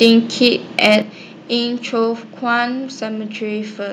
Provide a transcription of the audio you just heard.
Kit At Yin Kuan Cemetery First